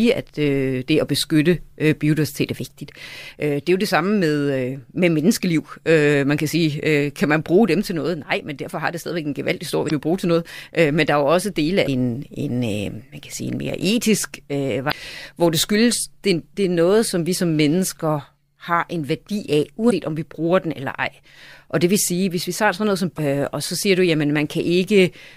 at øh, det at beskytte øh, biodiversitet er vigtigt. Øh, det er jo det samme med, øh, med menneskeliv. Øh, man kan sige, øh, kan man bruge dem til noget? Nej, men derfor har det stadigvæk en gevaldig stor vi bruge til noget. Øh, men der er jo også dele en, en øh, man kan sige, en mere etisk politisk øh, hvor det skyldes, det, det er noget, som vi som mennesker har en værdi af, uanset om vi bruger den eller ej. Og det vil sige, hvis vi tager sådan noget som øh, og så siger du, jamen man kan ikke